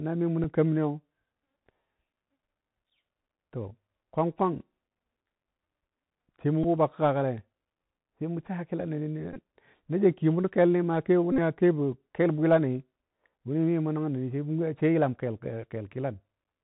nən keməniyo, to kwang kwang sai mʊ wʊba kəgagɔle, sai mʊ saa kilanle na ja kiyo mun kelni ma ke wʊni kebɔ kel bwɨlani wʊni mi mʊ nəngəni sai yəlam kel kilan,